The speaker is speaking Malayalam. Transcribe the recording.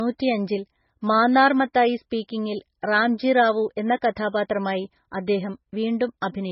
മാന്നാർ മത്തായി സ്പീക്കിംഗിൽ റാംജി റാവു എന്ന കഥാപാത്രമായി അദ്ദേഹം വീണ്ടും